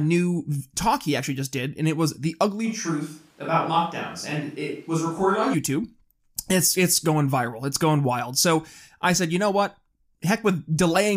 new talk he actually just did, and it was The Ugly Truth About Lockdowns, and it was recorded on YouTube. It's, it's going viral. It's going wild. So I said, you know what? heck with delaying